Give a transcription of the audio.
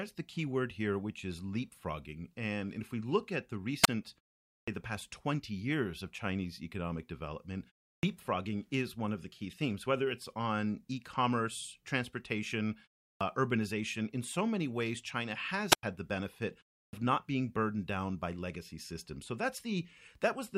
the key word here, which is leapfrogging. And if we look at the recent, say, the past 20 years of Chinese economic development, leapfrogging is one of the key themes, whether it's on e commerce, transportation, uh, urbanization. In so many ways, China has had the benefit of not being burdened down by legacy systems. So that's the that was the